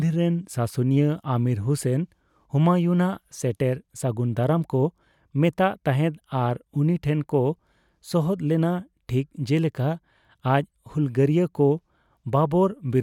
ᱨᱮᱱ ᱥᱟᱥᱚᱱᱤᱭᱟᱹ ᱟᱢᱤᱨ ᱦᱩᱥᱮᱱ ᱦᱩᱢᱟᱭᱩᱱ ᱟᱜ ᱥᱮᱴᱮᱨ ᱥᱟᱜᱩᱱ ᱫᱟᱨᱟᱢ ᱠᱚ ᱢᱮᱛᱟᱜ ᱛᱟᱸᱦᱮᱫ ᱟᱨ ᱩᱱᱤ ᱴᱷᱮᱱ ᱠᱚ ᱥᱚᱦᱚᱫ ᱞᱮᱱᱟ ᱴᱷᱤᱠ ᱡᱮᱞᱮᱠᱟ ᱟᱡ ᱦᱩᱞᱜᱟᱹᱨᱤᱭᱟᱹᱠᱚ ᱵᱟᱵᱚᱨ